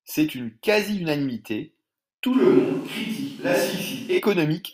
C’est une quasi-unanimité, tout le monde critique l’asphyxie économique